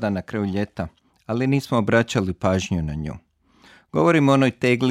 na kraju ljeta, ali nismo obraćali pažnju na nju. Govorimo o onoj teglici